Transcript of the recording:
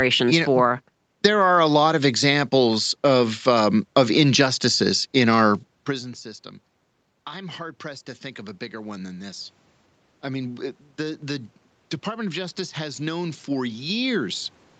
reparations you know, for. There are a lot of examples of um, of injustices in our prison system. I'm hard pressed to think of a bigger one than this. I mean, the the Department of Justice has known for years